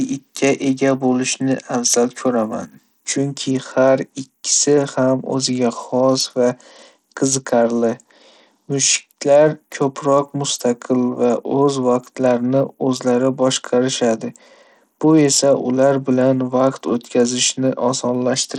itga ega bo'lishni afzal ko'raman, chunki har ikkisi ham o'ziga xos va qiziqarli. Mushuklar ko'proq mustaqil va o'z vaqtlarini o'zlari boshqarishadi, bu esa ular bilan vaqt o'tkazishni osonlashtiradi.